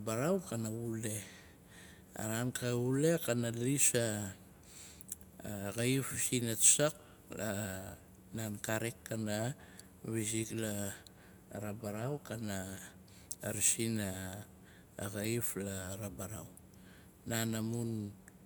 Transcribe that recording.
rabaraau, kana ule. A raan ka ule, kana lis a xaif sina sak, karik kana wizik la rabaraau, kana rasin a xaif la rabaraau. Naan amun